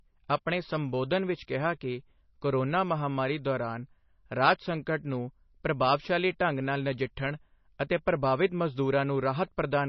ਆਪਣੇ ਸੰਬੋਧਨ ਵਿੱਚ ਕਿਹਾ ਕਿ ਕੋਰੋਨਾ ਮਹਾਮਾਰੀ ਦੌਰਾਨ ਰਾਜ ਸੰਕਟ ਨੂੰ ਪ੍ਰਭਾਵਸ਼ਾਲੀ ਢੰਗ ਨਾਲ ਨਜਿੱਠਣ ਅਤੇ ਪ੍ਰਭਾਵਿਤ ਮਜ਼ਦੂਰਾਂ ਨੂੰ ਰਾਹਤ ਪ੍ਰਦਾਨ